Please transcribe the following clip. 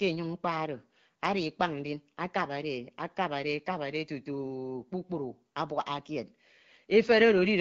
ke enyoñ mkpa oro, ada ikpa ndin akabade e akabade e tutu kpukpru abuaba kied. Efere oro edire